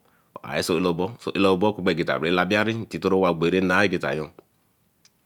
berence. egetayo